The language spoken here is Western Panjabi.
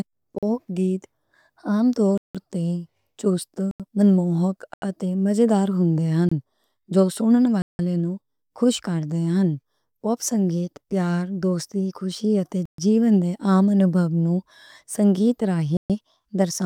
پاپ گیت عام طور تے چست، منموہک اتے مزے دار ہُندے ہن، جو سنن والے نوں خوش کر دے ہن۔ پاپ سنگیت پیار، دوستی، خوشی اتے جیون دے عام انُبھَو نوں سنگیت راہیں